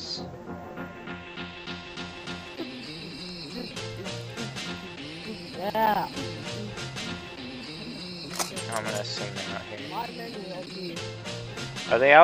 Yeah they're not here. Are they out